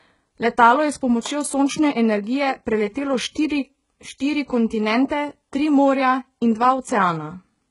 Letalo je s pomočjo sončne energije preletelo štiri kontinente, tri morja in dva oceana.